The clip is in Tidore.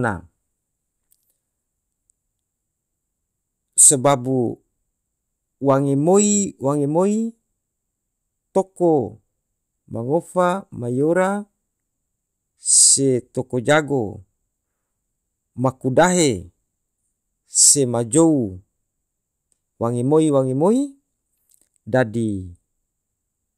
ona sebabu wange moi wange moi toko mangofa mayora se toko jago maku dahe sema jou wange moi wange moi dadi